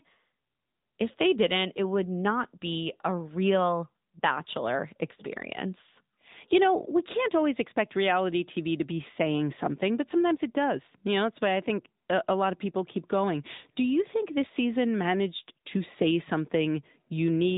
if they didn't, it would not be a real bachelor experience. You know, we can't always expect reality TV to be saying something, but sometimes it does. You know, that's why I think a lot of people keep going. Do you think this season managed to say something unique